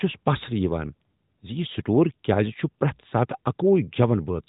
چھس پسرٕ یوان ز یہ سٹور کیازِ چھ پریتھ ساتہٕ اکوی گیون بٲتھ